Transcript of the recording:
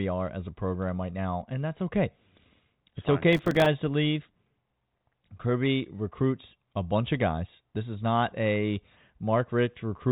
are as a program right now, and that's okay. It's, it's okay for guys to leave. Kirby recruits a bunch of guys. This is not a Mark Richt recruit